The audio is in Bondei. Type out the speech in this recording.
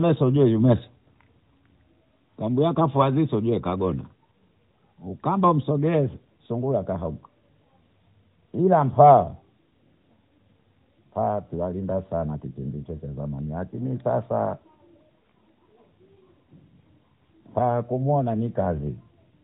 meso ujue yu meso kambua afua ziso ujue kagona ukamba umsogee sungura kahauka, ila mpaa, mpaa timbhalinda sana kipindi hicho cha zamani, lakini sasa mpaa kumuona ni kazi